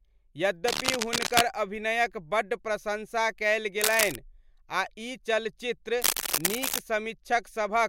यद्यपि हुनकर अभिनयक बड्ड प्रशंसा कयल गेलनि आ ई चलचित्र नीक समीक्षकसभक